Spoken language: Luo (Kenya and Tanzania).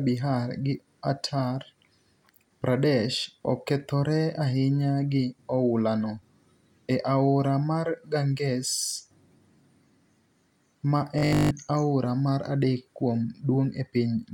Bihar gi Uttar Pradesh okethore ahinya gi oula no, e aora mar Ganges ma en aora mar adek kuom duong' e piny